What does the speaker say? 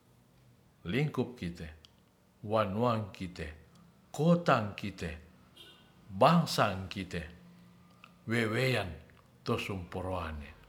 lingkup kite wang-wan kite kotang kite bangsang kite we'wean tosompuro'wane